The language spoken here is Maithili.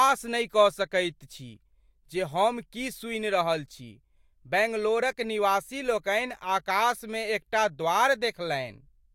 नहि कऽ सकैत छी जे हम की सुनि रहल छी! बैंगलोरक निवासीलोकनि आकाशमे एकटा द्वार देखलनि!